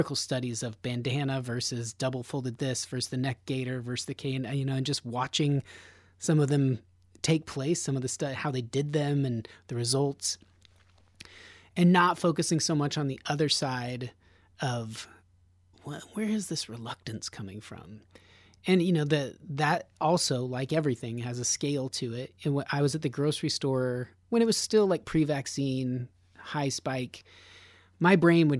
studies of bandana versus double folded this versus the neck gaiter versus the cane, you know, and just watching some of them take place, some of the stuff, how they did them and the results, and not focusing so much on the other side of where is this reluctance coming from? and you know that that also like everything has a scale to it and when i was at the grocery store when it was still like pre-vaccine high spike my brain would